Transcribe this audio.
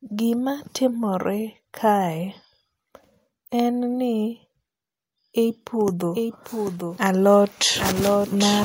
Gima timore kae en ni ipudho alot mar